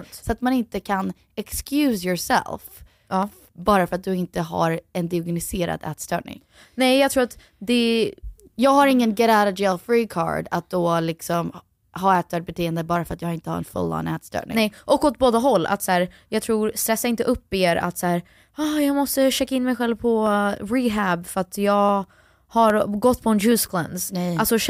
så att man inte kan excuse yourself. Ja. Bara för att du inte har en diagnostiserad ätstörning. Nej, jag tror att det... Jag har ingen get out of jail free card att då liksom ha ätstört beteende bara för att jag inte har en full-on ätstörning. Nej, och åt båda håll. Att så här, jag tror, stressa inte upp er att så här, ah, jag måste checka in mig själv på rehab för att jag har gått på en juice cleanse. Nej. Alltså